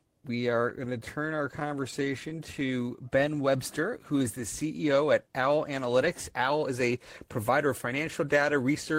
we are going to turn our conversation to Ben Webster, who is the CEO at OWL Analytics. OWL is a provider of financial data, research,